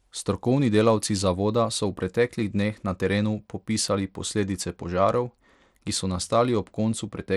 Strokovni delavci zavoda so v preteklih dneh na terenu popisali posledice požarov, ki so nastali ob koncu